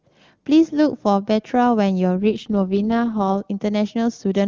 please look for Bertha when you reach Novena Hall International Student